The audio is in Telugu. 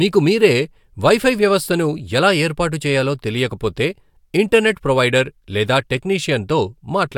మీకు మీరే వైఫై వ్యవస్థను ఎలా ఏర్పాటు చేయాలో తెలియకపోతే ఇంటర్నెట్ ప్రొవైడర్ లేదా టెక్నీషియన్తో